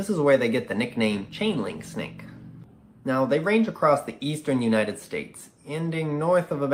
This is where they get the nickname chain link snake. Now, they range across the eastern United States, ending north of